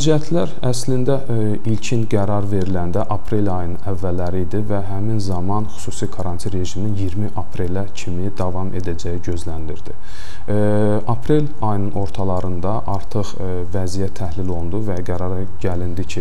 Müraciətlər əslində e, ilkin qərar veriləndə aprel ayının əvvəlləri idi və həmin zaman xüsusi karantin rejiminin 20 aprelə kimi davam edəcəyi gözlənilirdi. E, aprel ayının ortalarında artıq e, vəziyyət təhlil olundu və qərara gəlindi ki,